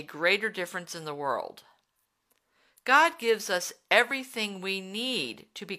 greater difference in the world. God gives us everything we need to